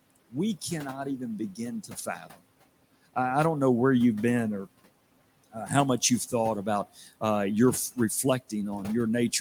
we cannot even begin to fathom. I, don't know where you've been or uh, how much you've thought about uh, your f- reflecting on your nature